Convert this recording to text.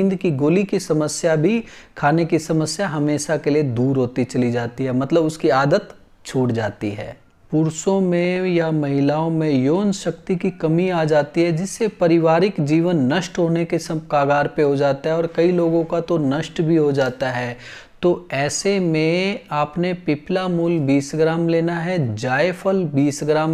की गोली की समस्या भी खाने की समस्या हमेशा के लिए दूर होती चली जाती है मतलब उसकी आदत छूट जाती है पुरुषों में या महिलाओं में यौन शक्ति की कमी आ जाती है जिससे पारिवारिक जीवन नष्ट होने के सब कागार पे हो जाता है और कई लोगों का तो नष्ट भी हो जाता है तो ऐसे में आपने पिपला मूल 20 ग्राम लेना है जायफल 20 ग्राम